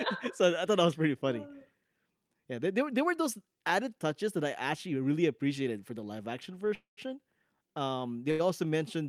I thought that was pretty funny. Yeah, there, there, were those added touches that I actually really appreciated for the live action version. Um, they also mentioned